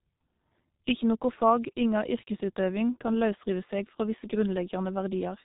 Ikkje noko fag, inga yrkesutøving, kan lausrive seg frå visse grunnleggjande verdiar.